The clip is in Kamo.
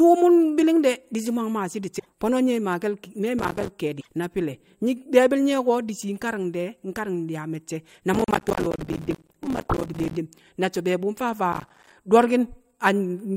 tu̱u̱ mu̱ mbi̱li̱ng de̱ di̱shi̱ mu̱ yang maashi̱ di̱shi̱n. Fo̱no̱ me̱ maake̱l maake̱l ke̱e̱di̱ na fi̱le̱, nyi̱ be̱e̱bi̱l nye̱ ko̱, di̱ shii nkari̱ng de̱ nkari̱ng yaa me̱cce̱. Na mu̱ mma tu̱u̱ a lo̱o̱ di̱ be̱e̱ dem, mu̱ mma lo̱o̱ di̱ be̱e̱ dem. Na so̱ be̱e̱bu̱ mfaa faa do̱rki̱n a